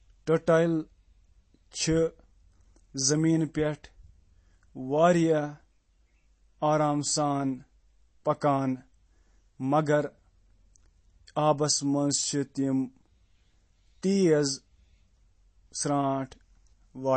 ٹھوٗل